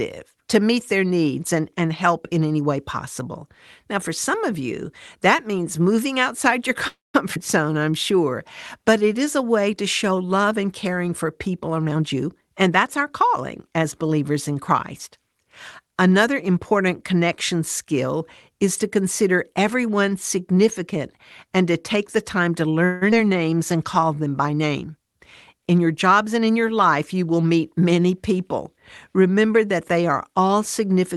to meet their needs and, and help in any way possible. Now, for some of you, that means moving outside your comfort zone, I'm sure, but it is a way to show love and caring for people around you, and that's our calling as believers in Christ. Another important connection skill is to consider everyone significant and to take the time to learn their names and call them by name. In your jobs and in your life, you will meet many people. Remember that they are all significant